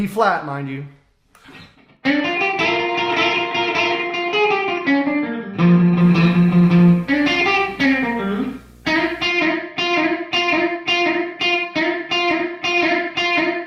flat, mind you.